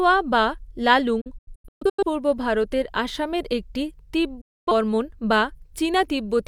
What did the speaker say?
বা লালুং উত্তর পূর্ব ভারতের আসামের একটি তিব্বত বর্মণ, বা চীনা তিব্বতি